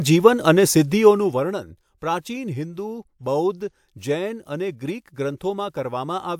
જીવન અને સિદ્ધિઓનું વર્ણન પ્રાચીન હિંદુ, બૌદ્ધ, જૈન અને ગ્રીક ગ્રંથોમાં કરવામાં